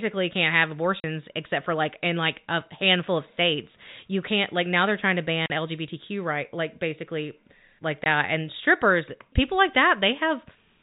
basically can't have abortions except for like in like a handful of states you can't like now they're trying to ban lgbtq right like basically like that and strippers people like that they have